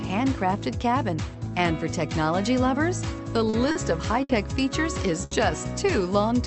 handcrafted cabin and for technology lovers, the list of high tech features is just too long